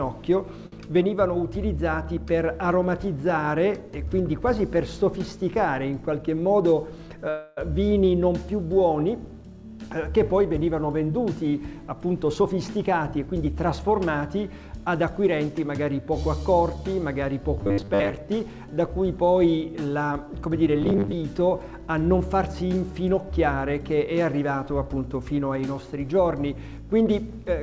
finocchio venivano utilizzati per aromatizzare e quindi quasi per sofisticare in qualche modo eh, vini non più buoni eh, che poi venivano venduti appunto sofisticati e quindi trasformati ad acquirenti magari poco accorti, magari poco esperti, da cui poi l'invito a non farsi infinocchiare che è arrivato appunto fino ai nostri giorni. Quindi, eh,